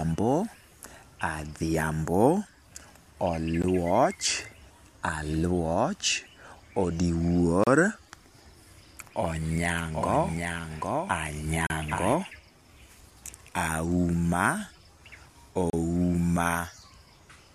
Adhiambo, Oluoch, Aluoch, Odiwuor, Onyango, Anyango, Auma, Ouma.